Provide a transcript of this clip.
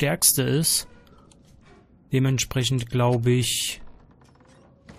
stärkste ist. Dementsprechend glaube ich,